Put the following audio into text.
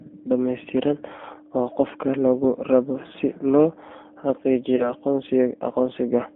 dhammeystiran oo qofka laga rabo si loo xaqiijiyo aqoonsigiisa